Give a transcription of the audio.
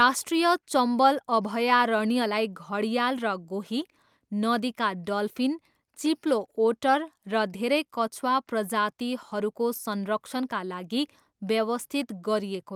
राष्ट्रिय चम्बल अभयारण्यलाई घडियाल र गोही, नदीका डल्फिन, चिप्लो ओटर र धेरै कछुवा प्रजातिहरूको संरक्षणका लागि व्यवस्थित गरिएको